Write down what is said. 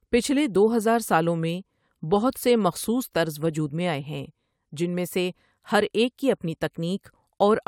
پچھلے دو ہزار سالوں میں، بہت سے مخصوص طرز وجود میں آئے ہیں، جن میں سے ہر ایک کی اپنی تکنیک اور